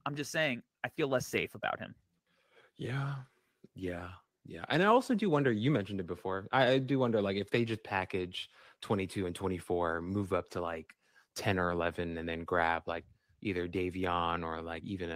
I'm just saying, I feel less safe about him. Yeah, yeah, yeah. And I also do wonder. You mentioned it before. I, I do wonder, like, if they just package 22 and 24, move up to like 10 or 11, and then grab like either Davion or like even